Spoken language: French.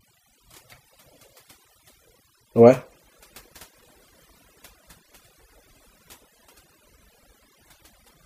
Ouais.